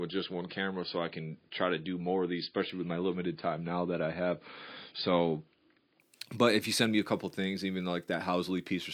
with just one camera, so I can try to do more of these, especially with my limited time now that I have. So. But if you send me a couple things, even like that Housley piece or